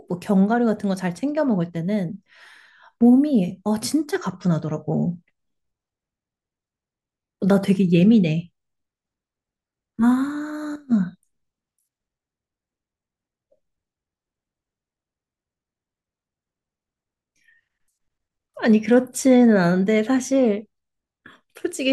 뭐 견과류 같은 거 잘 챙겨 먹을 때는 몸이 어, 진짜 가뿐하더라고. 나 되게 예민해. 아, 아니 그렇지는 않은데 사실 솔직히